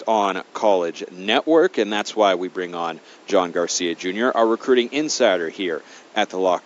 On College College Network. And that's why we bring on John Garcia Jr., our recruiting insider here at the Locked